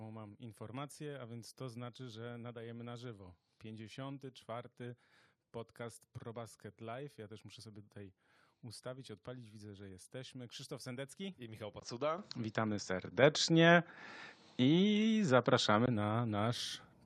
mam informację, a więc to znaczy, że nadajemy na żywo. 54. podcast ProBasket Live. Ja też muszę sobie tutaj ustawić, odpalić. Widzę, że jesteśmy. Krzysztof Sendecki i Michał Pacuda. Witamy serdecznie i zapraszamy na nasz